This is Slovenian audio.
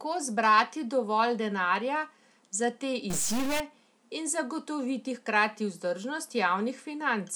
zbrati dovolj denarja za te izzive in zagotoviti hkratno vzdržnost javnih financ?